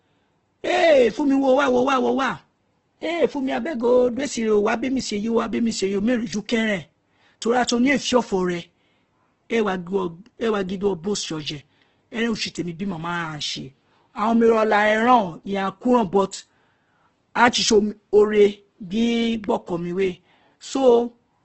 funmi wowa, wo locy funmidi uwo ēē si re wa be mi se eyi wa be mise eyi mee ju keren tori ira ti oniye ee fe ofo re ee wa di uwo ee wa giri di uwoo bo se oje eren use ti emi bi manha mi ba ghan se, aghan omere olaare ren iyaghan ku ren but, aghan sisi ore gbe oko mi we so,